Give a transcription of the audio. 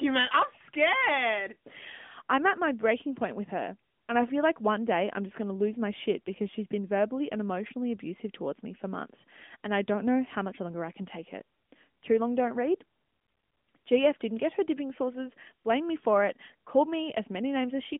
argument? I'm scared. I'm at my breaking point with her. And I feel like one day I'm just going to lose my shit because she's been verbally and emotionally abusive towards me for months, and I don't know how much longer I can take it. Too long, don't read? GF didn't get her dipping sauces, blamed me for it, called me as many names as she